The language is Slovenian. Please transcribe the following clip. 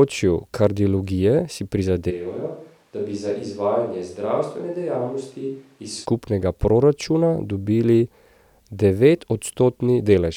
področju kardiologije si prizadevajo, da bi za izvajanje zdravstvene dejavnosti iz skupnega proračuna dobivali devetodstotni delež.